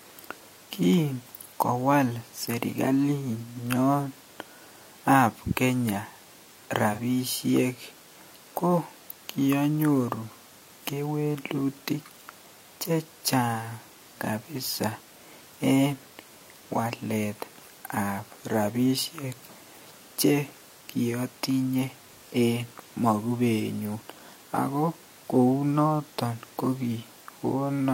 KIngowal serikalinyon ab kenya kokianyoru kewelutik chechang kabisa en waletab rapisiek chekiotinye en mokubenyun, ako kou noton kokikonon